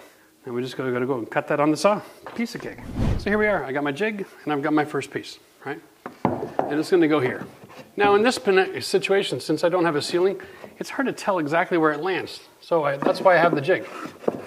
And we just gotta, to go and cut that on the saw. Piece of cake. So here we are, I got my jig and I've got my first piece, right? And it's gonna go here. Now in this situation, since I don't have a ceiling, it's hard to tell exactly where it lands. So I, that's why I have the jig.